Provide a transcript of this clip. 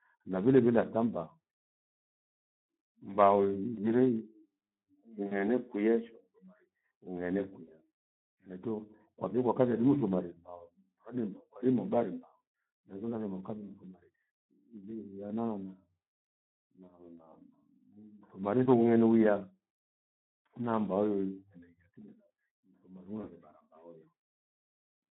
na vile vile hata mbao. Mbao heghire i- i- inene kwia hicho mthumari unene kwiya henachio kwavikathi yadi mithumari ya mbao hadima kwarima ubare mbao henachio lathima ukave mthumari li- gheanana na- nanimthumari thio wenene huyaa namba weyeyoi kena ija kijelani mthumari ule ghegharamba hovyo